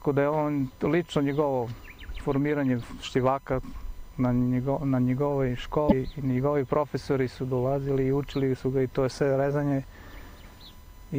da je on lično njegovo formiranje štivaka na, njego, na njegovoj školi i njegovi profesori su dolazili i učili su ga i to je sve rezanje